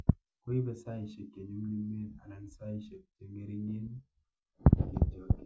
koibe saishek chenyumnyumen anan saishek cheng'ering'en ketyokchine